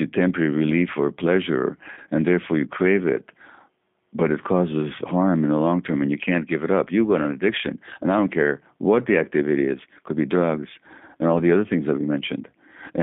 you temporary relief or pleasure and therefore you crave it, but it causes harm in the long term and you can't give it up, you have got an addiction. And I don't care what the activity is, could be drugs and all the other things that we mentioned